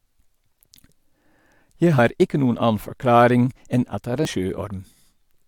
Jeg har ikke noen annen forklaring enn at det er en sjøorm.